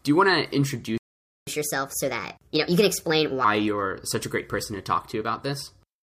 Do you want to introduce yourself so that, you know, you can explain why you're such a great person to talk to about this?